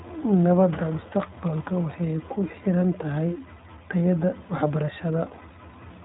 Nabadda mustaqbalka waxay ku xiran tahay tayada waxbarashada.